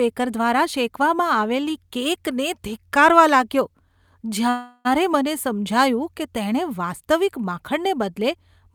baker દ્વારા શેકવામાં આવેલી કેકને ધિક્કારવા લાગ્યો જ્યારે મને સમજાયું કે તેણે વાસ્તવિક માખણને બદલે